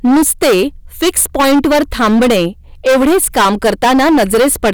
नुसते फिक्स पॉंईटवर थांबणे एवढेच काम करताना नजरेस